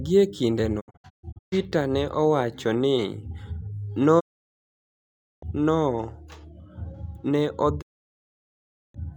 Gie kinideno, Twitter ni e owacho nii nonirono ni e odhi